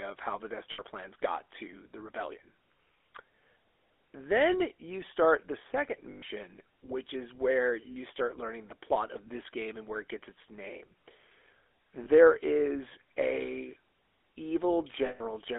of how the Death Star plans got to the rebellion. Then you start the second mission, which is where you start learning the plot of this game and where it gets its name. There is a evil general,